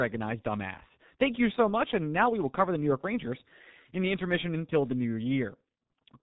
Greg and I's dumbass. Thank you so much. And now we will cover the New York Rangers in the intermission until the new year.